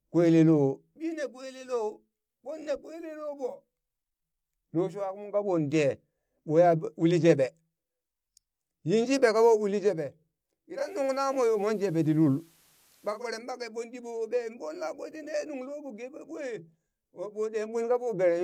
kwelle lo ɓinne kwele lo ɓonne kwele lo ɓo lo shwakung kaɓon de ɓo yila uli jeɓe, yinshi ɓe kaɓo uli jeɓe? idan nuŋ namon yo mon jeɓe ti lul ɓa kweren ɓake ɓon ɓi ɓo woɓe ɓon laɓoe tine nung loɓo ge ɓwe ɓo ɓen ɓwin kaɓo beren